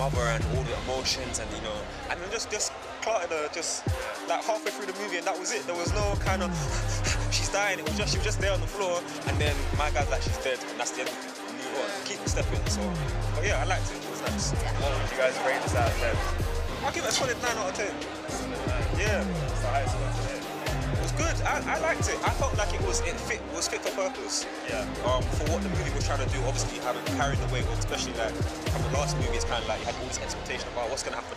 mother and all the emotions and you know, and then just, just clarted her just like halfway through the movie and that was it. There was no kind of she's dying. It was just, she was just there on the floor, and then my guy's like, she's dead, and that's the end it. move on, keep stepping. So, but yeah, I liked it. It was nice. you guys rate this out of 10? i give it a solid 9 out of 10. Yeah, it's the highest one was good. I, I liked it. I felt like it was it fit was fit for purpose. Yeah. Um, for what the movie was trying to do, obviously you haven't carried the weight, especially like from the last movie. It's kind of like you had all this expectation about what's going to happen